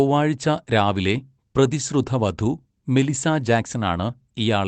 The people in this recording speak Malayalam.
ചൊവ്വാഴ്ച രാവിലെ പ്രതിശ്രുതവധു മെലിസ ജാക്സനാണ് ഇയാളെ